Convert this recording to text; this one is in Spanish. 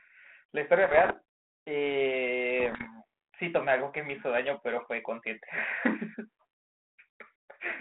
La historia real, eh, sí tomé algo que me hizo daño, pero fue consciente.